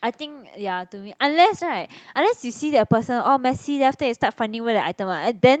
I think ya to me unless right unless you see the person oh messy then after that you start finding where the item ah then